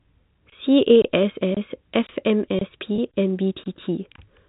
C A S S F M S P and B T T